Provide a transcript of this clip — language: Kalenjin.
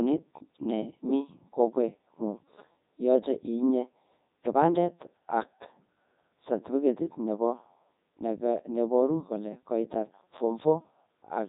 taonit ne mii koket ngung. Yache itinye kipandet ak satifiketit nebo neboru kole koitar form four